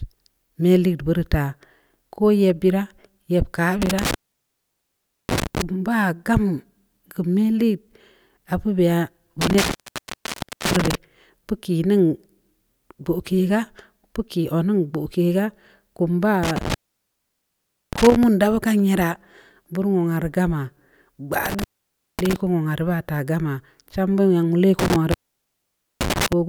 Mii liit burta ko ye bəra yapka kum ba gamm melii aka biya pak ke nən ba ki gaa ki ɔnu gu kii ga kum ba'a wan dang kan yəra bur nu am gamma gba kum ba ta arr gamma chambən lekan kugu